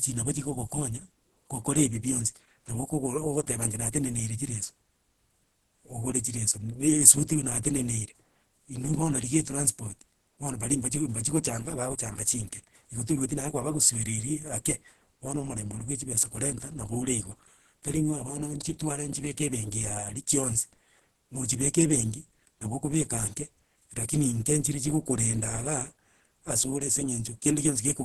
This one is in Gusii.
echi nabo, chigogokonya gokora ebi bwionsi. Nabo ogoteba inche na teneneire inu bono, rigia etransporti mbono, bari nabobagochi gochanga bagochanga chinke igo toigwete naye kwa baguseririe. Mbono omorembe oria bwe chibesa korenta nabo bebe ore iga. Tari bono chitware, chibeke arie chionsi. Nochibeka ebengi, nabo okobeka inke. chire, chigokorenda nga. Asore, sengecho kendegionsi